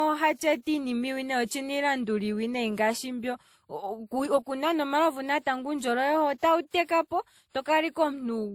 otshimaliwa ohatshi eta uuwinayi, otshina iilanduli iiwinayi ngaashi mbyo, okunwa nee omalovu natango uundjolowele wohe otawu tekapo, tokala ike omunti